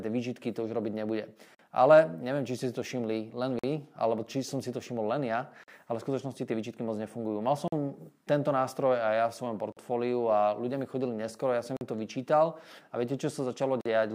tej výčitky to už robiť nebude. Ale neviem, či ste si to všimli len vy, alebo či som si to všimol len ja, ale v skutočnosti tie výčitky moc nefungujú. Mal som tento nástroj a ja v svojom portfóliu a ľudia mi chodili neskoro, ja som im to vyčítal a viete, čo sa začalo diať?